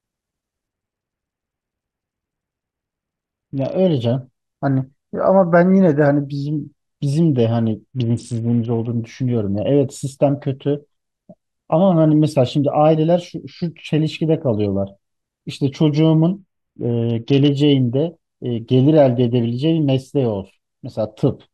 ya öyle canım. Hani ya ama ben yine de hani bizim bizim de hani bilinçsizliğimiz olduğunu düşünüyorum ya. Evet sistem kötü. Ama hani mesela şimdi aileler şu, şu çelişkide kalıyorlar. İşte çocuğumun e, geleceğinde e, gelir elde edebileceği bir mesleği olsun. Mesela tıp.